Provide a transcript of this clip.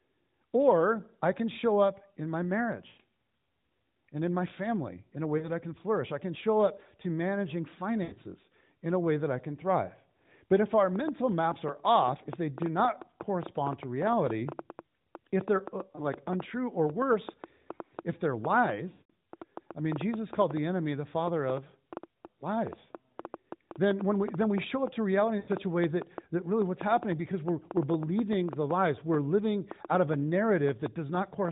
Or I can show up in my marriage and in my family in a way that I can flourish. I can show up to managing finances in a way that I can thrive. But if our mental maps are off, if they do not correspond to reality, if they're uh, like untrue or worse, if they're lies, I mean, Jesus called the enemy the father of lies. Then, when we, then we show up to reality such a way that, that really what's happening, because we're, we're believing the lies, we're living out of a narrative that does not